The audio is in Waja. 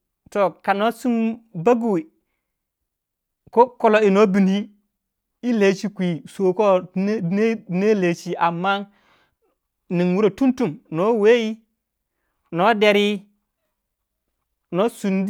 toh ka no sundi bagu ko koloh wi no bini yi lech kwi, souw koh dine lechi nin wurei tum tum. noh wei noh deri noh sundi